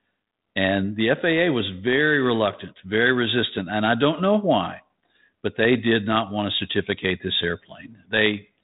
And the FAA was very reluctant, very resistant, and I don't know why, but they did not want to certificate this airplane. They